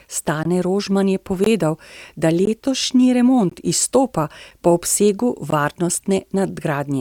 Stane Rožman je povedal, da letošnji remont izstopa po obsegu varnostne nadgradnje.